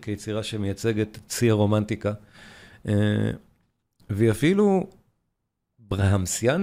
כיצירה שמייצגת צי הרומנטיקה. אה, והיא אפילו ברהמסיאנית